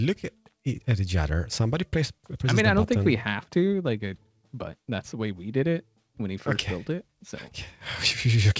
look at, at each other. Somebody press. I mean, I don't button. think we have to like, a, uh, but that's the way we did it when he first okay. built it. So. Okay.